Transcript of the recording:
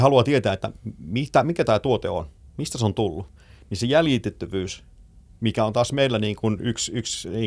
haluaa tietää, että mitä, mikä tämä tuote on, mistä se on tullut, niin se jäljitettävyys, mikä on taas meillä niin kuin yksi, yksi niin